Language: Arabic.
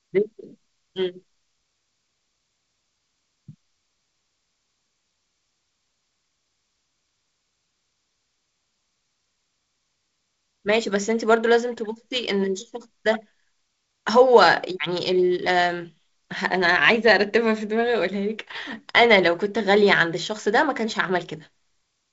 ازاي؟ مم. ماشي بس انت برضو لازم تبصي ان الشخص ده هو يعني ال آم، ه- انا عايزه ارتبها في دماغي واقولها لك انا لو كنت غاليه عند الشخص ده ما كانش هعمل كده